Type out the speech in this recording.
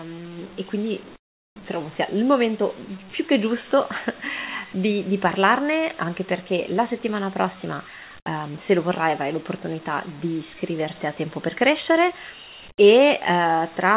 um, e, quindi trovo sia il momento più che giusto di, di parlarne, anche perché la settimana prossima, um, se lo vorrai, avrai l'opportunità di iscriverti a Tempo per Crescere e uh, tra